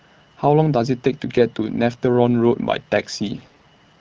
How Long Does IT Take to get to Netheravon Road By Taxi